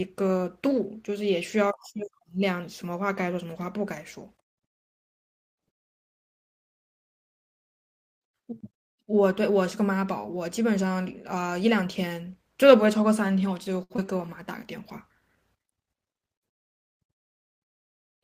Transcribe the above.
个度，就是也需要去衡量什么话该说，什么话不该说。我对我是个妈宝，我基本上呃一两天，最多不会超过三天，我就会给我妈打个电话。